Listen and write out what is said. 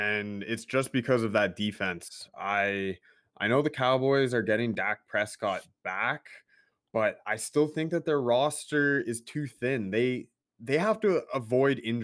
and it's just because of that defense. I I know the Cowboys are getting Dak Prescott back, but I still think that their roster is too thin. They they have to avoid